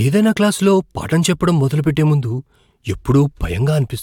ఏదైనా క్లాసులో పాఠం చెప్పడం మొదలుపెట్టే ముందు ఎప్పుడూ భయంగా అనిపిస్తుంది.